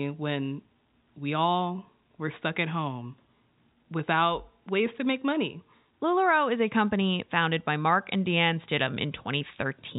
when we all were stuck at home without ways to make money. LuLaRoe is a company founded by Mark and Deanne Stidham in 2013.